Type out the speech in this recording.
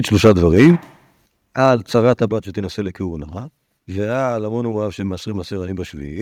שלושה דברים, על צרת הבת שתנסה לכהונה, ועל המון ומואב שמאסרים עשר ענים בשביעית,